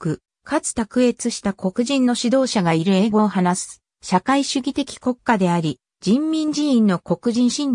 く、かつ卓越した黒人の指導者がいる英語を話す。社会主義的国家であり、人民寺院の黒人信